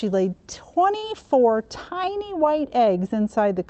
laid 24 tiny white eggs inside the cut.